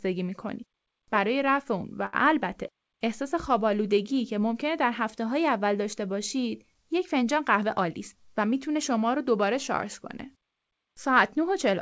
میکنید برای رفع اون و البته احساس خوابالودگی که ممکنه در هفته های اول داشته باشید یک فنجان قهوه عالی است و میتونه شما رو دوباره شارژ کنه. ساعت